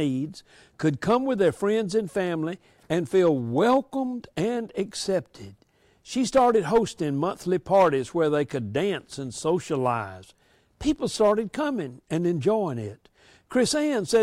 needs could come with their friends and family and feel welcomed and accepted. She started hosting monthly parties where they could dance and socialize. People started coming and enjoying it. Chris Ann said